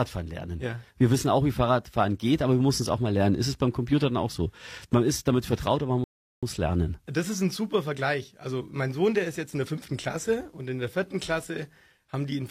Fahrradfahren lernen. Ja. Wir wissen auch, wie Fahrradfahren geht, aber wir müssen es auch mal lernen. Ist es beim Computer dann auch so? Man ist damit vertraut, aber man muss lernen. Das ist ein super Vergleich. Also mein Sohn, der ist jetzt in der fünften Klasse und in der vierten Klasse haben die ein